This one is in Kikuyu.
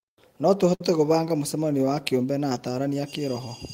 No tũhote gũbanga mũcemanio wa kĩũmbe na atarani a kĩroho